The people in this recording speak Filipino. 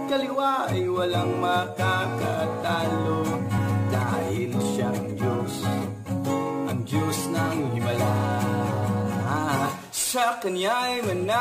kaliwa ay walang makakatalo Dahil siyang Diyos, ang Diyos ng Himala Sa Kanya ay